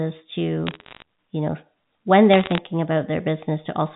to you know when they're thinking about their business to also